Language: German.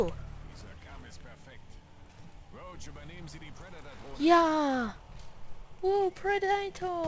Uh. Dieser Kamm ist perfekt. Roger, übernehmen Sie die Predator-Drohne. Ja. Uh, Predator!